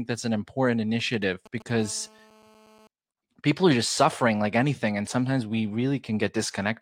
that's an important initiative because people are just suffering like anything and sometimes we really can get disconnected